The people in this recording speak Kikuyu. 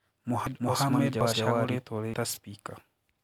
Mohammed Osman Jawari niacaguritwo ringi ta spika.